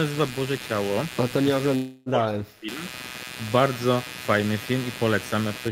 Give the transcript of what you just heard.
nazywa Boże Ciało. A to nie to oglądałem. Film. Bardzo fajny film i polecam. Jak ktoś